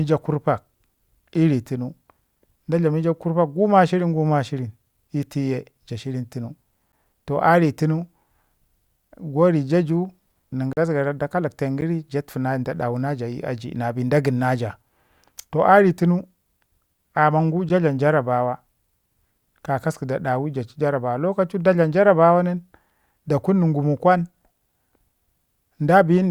ja kurpak ii ri tunu. Da dlamu ja kurpa guma shirin guma shirin ii tiye ja shirin tunu, toh a ri tunu ko ri ja ju nən gasgarau da katen gəri ja tufi na sa da ɗawi na ja ii aji nabai da gənna ja. Toh a ri tunu amman ja dlam jarabawa kakasəku da ɗawi ja ti jarabawau. Lokacu da jarabawa nin ii kun nən gumu kwan dabi yindi